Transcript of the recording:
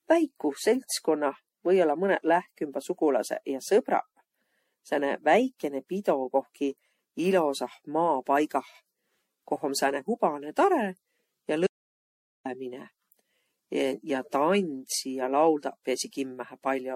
väikuh seltskunnah, või-ollaq mõnõq lähkümbäq sugulasõq ja sõbraq, sääne väikene pido kohki ilosah maapaigah, koh om sääne hubanõ tarõ ja olõminõ. Ja tandsiq ja lauldaq piäsiq kimmähe pall'o